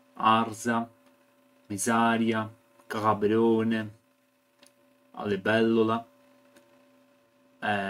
arëza, mizarja, kalabruni, a libelula,